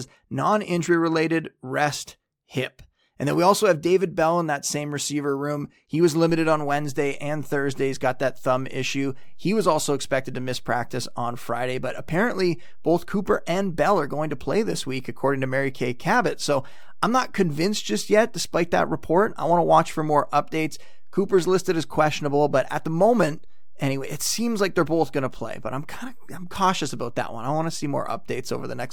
non injury related rest hip. And then we also have David Bell in that same receiver room. He was limited on Wednesday and Thursday. He's got that thumb issue. He was also expected to miss practice on Friday, but apparently both Cooper and Bell are going to play this week, according to Mary Kay Cabot. So I'm not convinced just yet, despite that report. I want to watch for more updates. Cooper's listed as questionable, but at the moment, anyway, it seems like they're both going to play, but I'm kind of I'm cautious about that one. I want to see more updates over the next